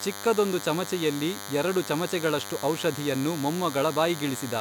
ಚಿಕ್ಕದ್ದೊಂದು ಚಮಚೆಯಲ್ಲಿ ಎರಡು ಚಮಚೆಗಳಷ್ಟು ಔಷಧಿಯನ್ನು ಮೊಮ್ಮಗಳ ಬಾಯಿಗಿಳಿಸಿದ.